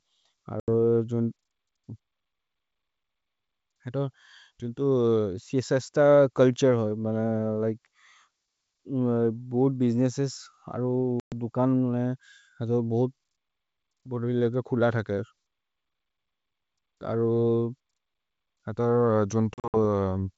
अरुम्, जुन्तो, जुन्तो, छ्स्स् त चुल्तुरे होइ, मने, लिके, भोत् बुसिनेस्सेस्, अरुम्, दुकन् मने, हत भोत्, भोरि लग्र खुल थकर्। अरुम्, हत जुन्तो,।